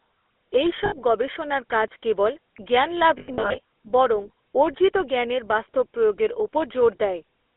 এইসব গবেষণার কাজ কেবল জ্ঞানলাভই নয়, বরং অর্জিত জ্ঞানের বাস্তব প্রয়োগের ওপর জোর দেয়।